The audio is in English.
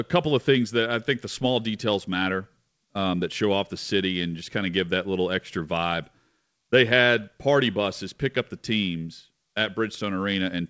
couple of things that I think the small details matter um, that show off the city and just kind of give that little extra vibe. They had party buses pick up the teams at Bridgestone Arena and